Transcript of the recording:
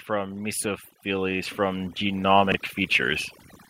from mesophiles from genomic features.